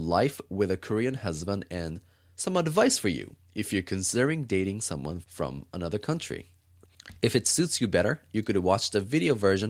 life with a Korean husband and some advice for you if you're considering dating someone from another country. If it suits you better, you could watch the video version